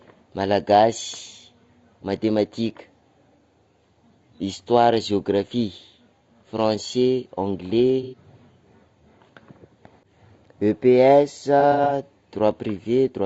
Malagasy, matematika, histoire, geographie, français, anglais, EPS, droit privé, droit